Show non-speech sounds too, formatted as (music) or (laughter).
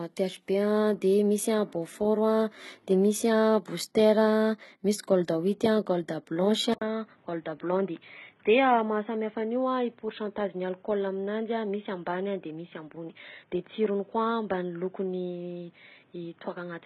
THB a, de misy a beaufort a, de misy a booster a, misy gold white, gold blanche a, gold blondy. De raha mahasamy hafa an'io a i poucentagen'ny alcool aminanjy a: misy ambany de misy ambony; de tsirony koa mban'ny lokony (hesitation) i toaka agnatiny